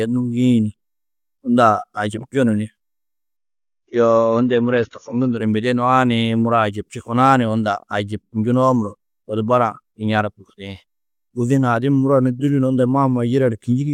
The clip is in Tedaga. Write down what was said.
četu nûŋguĩ ni unda ajibnjunu ni yoo unda yê muro yê tofokndundu ni mêde nuã nii muro ajibči, hunã ni unda ajibnjunoo muro to di badã kiñari kohidiĩ. Gudi hunã adimmi muro ni dûli ni unda maama yire du kînjigi